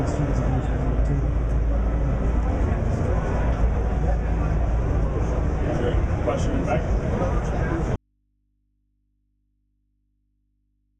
strings I have do. Is there question back?